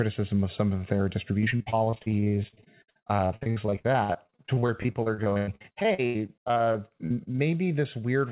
criticism of some of their distribution policies, uh, things like that, to where people are going, hey, uh, maybe this weird